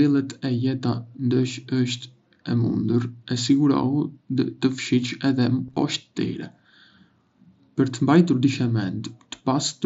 mobiliet e lehta ndëse është e mundur e sigurohu të fshish edhé poshtë tyre. Për të mbajtur dyshemendë të pastër